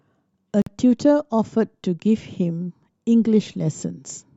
a tutor offered to give him English lessons